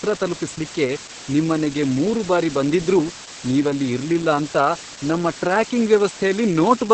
ತಲುಪಿಸ್ಲಿಕ್ಕೆ ನಿಮ್ಮನೆಗೆ ಮೂರು ಬಾರಿ ಬಂದಿದ್ರೂ ನೀವಲ್ಲಿ ಇರ್ಲಿಲ್ಲ ಅಂತ ನಮ್ಮ ಟ್ರ್ಯಾಕಿಂಗ್ ವ್ಯವಸ್ಥೆಯಲ್ಲಿ ನೋಟ್